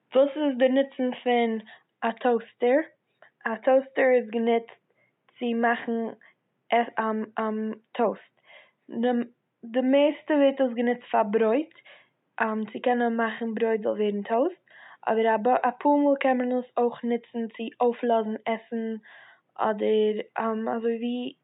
וואס איז די נוצן פון א טאוסטער? א טאוסטער איז גענוצט צו מאכן ע- טאוסט. די מ- די מערסטע ווערט עס גענוצט פאר ברויט. ס'קען נאר מאכן ברויט זאלן ווערן טאוסט. אבער א בא- א פאר מאל קען מען עס אויך נוצען צו אויפלאזן עסן אדער אזויווי